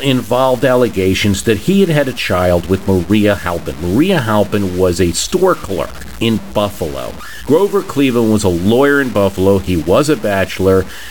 involved allegations that he had had a child with Maria Halpin. Maria Halpin was a store clerk in Buffalo. Grover Cleveland was a lawyer in Buffalo. He was a bachelor.